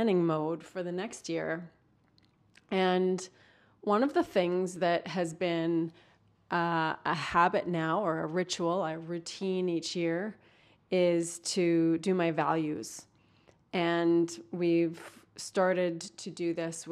mode for the next year. And one of the things that has been uh, a habit now or a ritual, a routine each year is to do my values. And we've started to do this